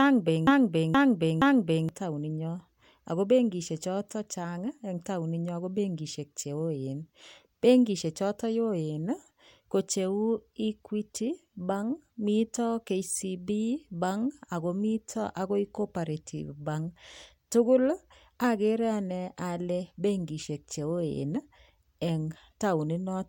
Chang taoninyo ago benkisiek choto chang eng taoninyon ko benkisiek che oen. Benkisiek choto oen, ko cheu Equity Bank, mito KCB Bank ago mito agoi Co-operative Bank. Tugul agere anne ale benkisiek cheoen eng taonit noto